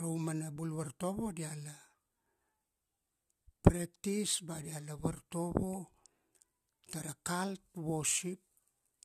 Taraumana bul vartovo diala, practice ba diala vartovo, tara cult worship,